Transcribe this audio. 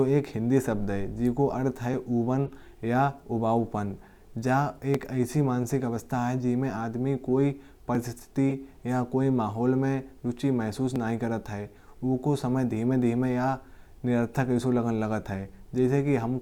एक हिंदी शब्द है। का अर्थ है उबान या उबाऊपन। ये एक ऐसी मानसिक अवस्था है। जिसमें आदमी किसी परिस्थिति या किसी माहौल में रुचि महसूस नहीं करता। इस अवस्था में उन्हें समय धीरे धीरे या निरर्थक लगता है। जैसे हम